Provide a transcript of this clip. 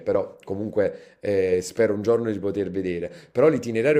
però comunque eh, spero un giorno di poter vedere. Però l'itinerario